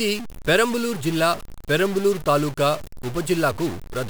ఇది పెరంబలూర్ జిల్లా, పెరంబలూర్ తాలూకా, ఉప జిల్లాకు